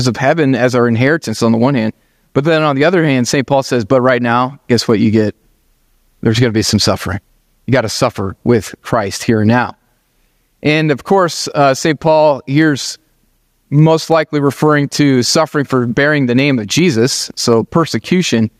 of heaven as our inheritance on the one hand. But then on the other hand, St. Paul says, But right now, guess what you get? There's going to be some suffering. You got to suffer with Christ here and now. And of course, uh, St. Paul here's most likely referring to suffering for bearing the name of Jesus, so persecution